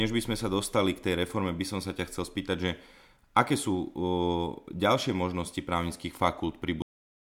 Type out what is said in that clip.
než by sme sa dostali k tej reforme, by som sa ťa chcel spýtať, že aké sú o, e, ďalšie možnosti právnických fakult pri